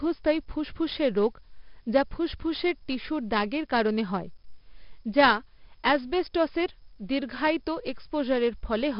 দীর্ঘস্থায়ী ফুসফুসের রোগ যা ফুসফুসের টিস্যুর দাগের কারণে হয়, যা অ্যাসবেস্টসের দীর্ঘায়িত এক্সপোজারের ফলে